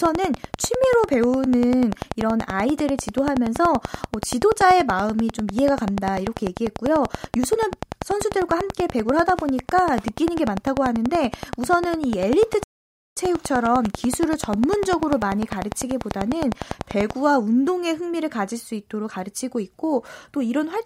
우선은 취미로 배우는 이런 아이들을 지도하면서 어, 지도자의 마음이 좀 이해가 간다 이렇게 얘기했고요. 유소년 선수들과 함께 배구를 하다 보니까 느끼는 게 많다고 하는데 우선은 이 엘리트 체육처럼 기술을 전문적으로 많이 가르치기보다는 배구와 운동에 흥미를 가질 수 있도록 가르치고 있고 또 이런